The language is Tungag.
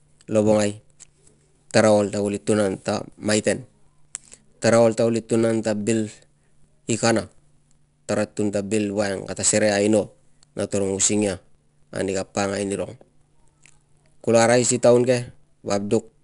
lovongai, tara ol ta kuli tun an ta maiten, tara ol ta kuli tun an ta bil i kana, tara tun ta bil woiang kata serei aino na tarong using ia ani ka pakangai nirong. Kulo arai si taun ke vap duk